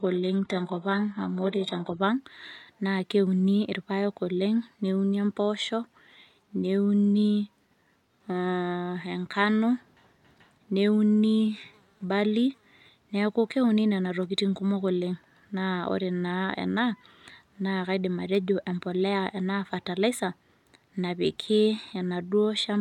oleng' tenkopang' amu ore tenkopang' naakeuni irpaek oleng' neuni empoosho, neuni aah engano, nieuni barley neaku keuni nena tokitin kumok oleng'. Naa ore naa ena naa kaidim atejo empolea enaa fertilizer napiki enaduo shamba